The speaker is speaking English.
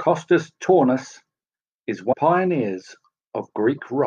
Kostas Tournas is one pioneers of Greek